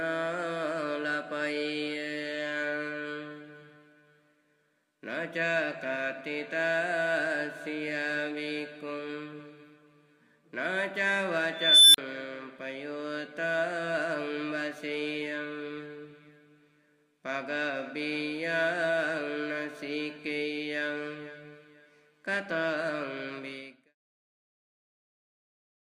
न च कथितस्य विकु न च वचं पयोतं न सिकेयम् कतङ्गकौन